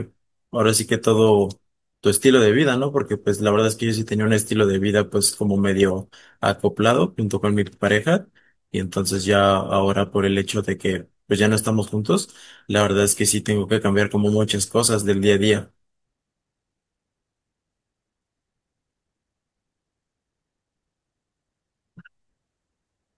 ahora sí que todo tu estilo de vida, ¿no? Porque pues la verdad es que yo sí tenía un estilo de vida pues como medio acoplado junto con mi pareja y entonces ya ahora por el hecho de que pues ya no estamos juntos, la verdad es que sí tengo que cambiar como muchas cosas del día a día.